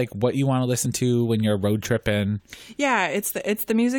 like what you want to listen to when you're road tripping. Yeah, it's the it's the music